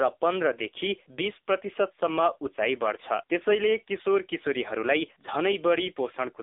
र पन्ध्रदेखि बिस प्रतिशतसम्म उचाइ बढ्छ त्यसैले किशोर किशोरीहरूलाई झनै बढी पोषणको